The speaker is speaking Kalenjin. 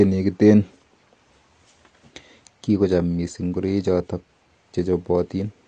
kikocham missing piik